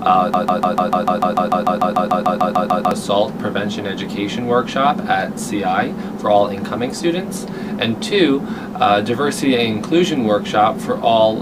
Uh, assault prevention education workshop at CI for all incoming students, and two, uh, diversity and inclusion workshop for all